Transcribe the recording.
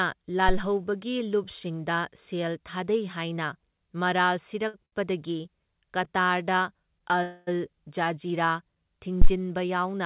ꯂꯥꯜꯍꯧꯕꯒꯤ ꯂꯨꯞꯁꯤꯡꯗ ꯁꯦꯜ ꯊꯥꯗꯩ ꯍꯥꯢꯅ ꯃꯔꯥꯜ ꯁꯤꯔꯛꯄꯗꯒꯤ, ꯀꯇꯥꯔꯗ ꯑꯜ ꯖꯖꯤꯔꯥ ꯊꯤꯡꯖꯤꯟꯕ ꯌꯥꯎꯅ